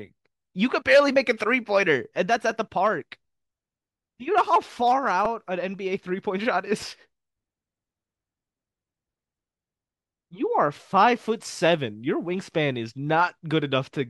You could barely make a three pointer, and that's at the park. Do you know how far out an NBA three point shot is? You are five foot seven. Your wingspan is not good enough to